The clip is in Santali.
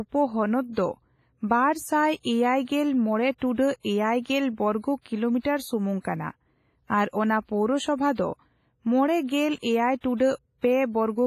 ᱩᱯᱚᱦᱚᱱᱚᱛ ᱫᱚ ᱒᱗᱕.᱗᱐ ᱵᱚᱨᱜᱚ ᱠᱤᱞᱚᱢᱤᱴᱟᱹᱨ ᱥᱩᱢᱩᱝ ᱠᱟᱱᱟ᱾ ᱟᱨ ᱚᱱᱟ ᱯᱳᱣᱨᱚᱥᱚᱵᱷᱟ ᱫᱚ ᱕᱗.᱐᱓ ᱵᱚᱨᱜᱚ